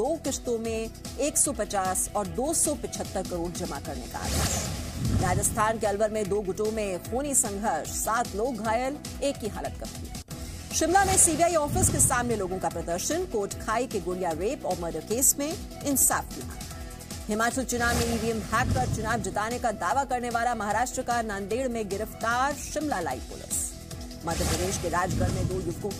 दो किश्तों में 150 और 275 करोड़ जमा करने का आदेश राजस्थान के अलवर में दो गुटों में खूनी संघर्ष सात लोग घायल एक की हालत गंभीर शिमला में सीबीआई ऑफिस के सामने लोगों का प्रदर्शन कोर्ट खाई के गोलिया रेप और मर्डर केस में इंसाफ की मांग हिमाचल चुनाव में ईवीएम हैक कर चुनाव जिताने का दावा करने वाला महाराष्ट्र का नांदेड़ में गिरफ्तार शिमला लाई पुलिस मध्य प्रदेश के राजगढ़ में दो युवकों